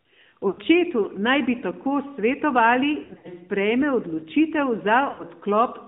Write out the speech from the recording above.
Očetu naj bi tako svetovali, naj sprejme odločitev za odklop